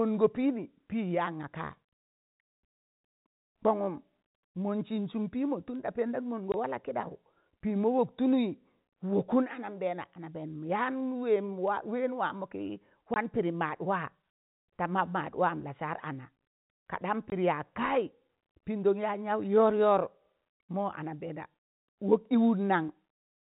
mọnd gọ pịịnị ɗam pịị ni yaam ngaka? kọngụm mọnsịn sụm pịịmọ pẹndan mọdgọ wa la kiɗaụ, pịịmọ wọk tụnị wọkụn anambẹẹna, anambẹẹn yaan wẹẹn wọm mọ kị wan pịdị mad wa ta ma mad wam lasaar ana, kaɗam pịdị yagkayị pịịndọn yaan yaụ yor yor, mọ anambẹẹna wọk ị wụn nan,